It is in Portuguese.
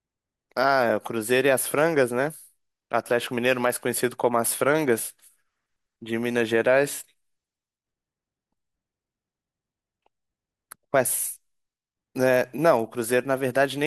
Ah, o Cruzeiro e as Frangas, né? Atlético Mineiro, mais conhecido como as Frangas. de Minas Gerais. Mas, né, não, o Cruzeiro, na verdade, nem